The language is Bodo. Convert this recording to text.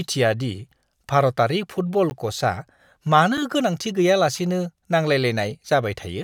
मिथिया दि भारतारि फुटबल क'चआ मानो गोनांथि गैयालासेनो नांलायलायनाय जाबाय थायो!